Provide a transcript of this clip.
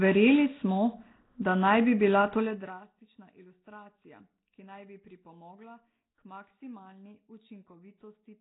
Verjeli smo, da naj bi bila to le drastična ilustracija, ki naj bi pripomogla k maksimalni učinkovitosti